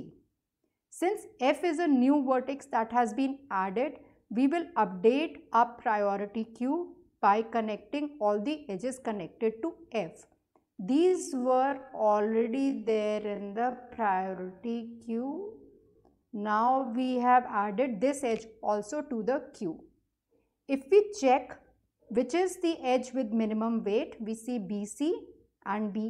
Since F is a new vertex that has been added, we will update our priority queue by connecting all the edges connected to F. These were already there in the priority queue. Now we have added this edge also to the queue. If we check which is the edge with minimum weight we see BC and